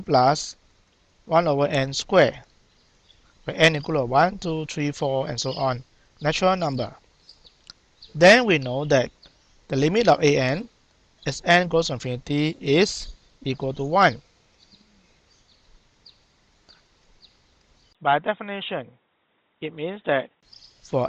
plus 1 over n squared where n equal to 1, 2, 3, 4, and so on, natural number. Then we know that the limit of a n as n goes to infinity is equal to 1. By definition, it means that for